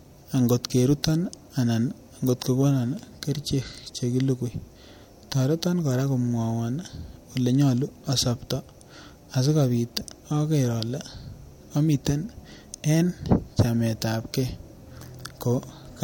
angot keruton anan kot ko konon kerichek Che ki lugui toreton kora komwawon Ole nyolu asopto asikobit ager ale amite n en chameetapgei ko